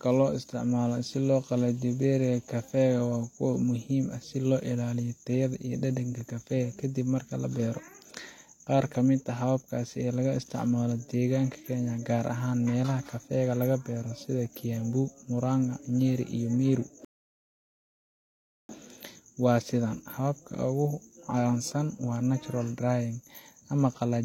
loo isticmaalo si loo qalajiyo berry kafeega waa kuwo muhiim ah si loo ilaaliyo tayada iyo dhadhanka kafeega ka dib marka la beero. Qaar ka mid ah hababkaas ee laga isticmaalo deegaanada Kenya gaar ahaan meelaha kafeega laga beero sida Kiambu, Murang’a, Nyeri iyo Meru waa sidaan: Habka ugu caansan waa Natural drying ama